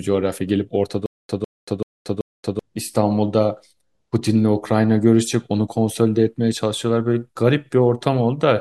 coğrafya gelip Orta İstanbul'da Putin'le Ukrayna görüşecek. Onu konsolide etmeye çalışıyorlar. Böyle garip bir ortam oldu da